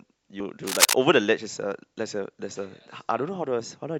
you do like over the ledge there's a there's a there's a I don't know how how do I